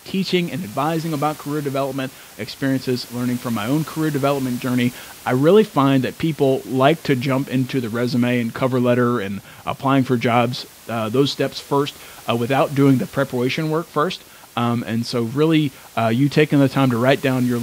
teaching and advising about career development, experiences learning from my own career development journey, I really find that people like to jump into the resume and cover letter and applying for jobs uh, those steps first uh, without doing the preparation work first. Um, and so, really, uh, you taking the time to write down your